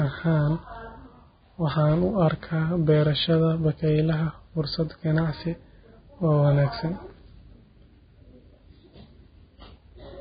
ahaan waxaan u arkaa beerashada bakaylaha fursad ganacsi oo wanaagsan.